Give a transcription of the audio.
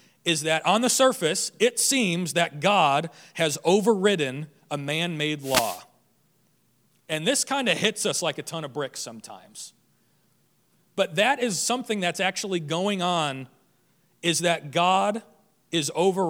is that on the surface, it seems that God has overridden a man made law. And this kind of hits us like a ton of bricks sometimes. But that is something that's actually going on is that God is